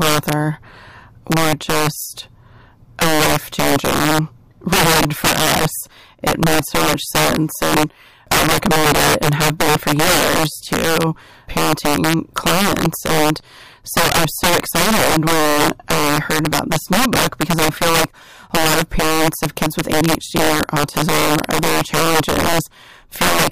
co-author were just a life-changing read for us. It made so much sense, and I recommend it and have been for years to parenting clients and so I was so excited when I heard about this new book because I feel like a lot of parents of kids with ADHD or autism or other challenges feel like